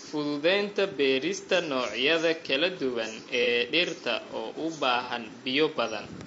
Fududeynta beerista noocyada kala duwan ee dhirta oo u baahan biyo badan.